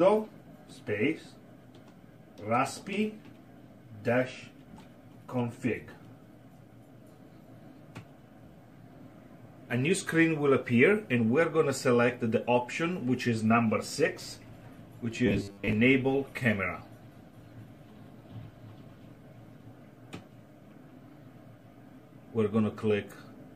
space raspi dash config. A new screen will appear and we're going to select the option which is number 6 which is enable camera. We're going to click